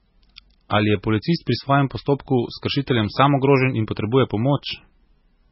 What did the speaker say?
Ali je policist pri svojem postopku s kršiteljem sam ogrožen in potrebuje pomoč?